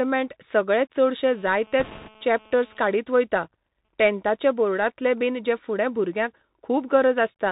government सगळे चडशे जायतेच चॅपटर्स काडीत वयता, टेंथाचे बोर्डांतले बीन जे फुडें भुरग्यांक खूब गरज आसता